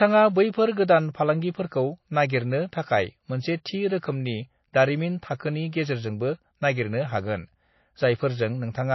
नोंथाङा बैफोर गोदान फालांगिफोरखौ नागिरनो थाखाय मोनसे थि रोखोमनि दारिमिन थाखोनि गेजेरजोंबो नागिरनो हागोन, जायफोरजों नोंथाङा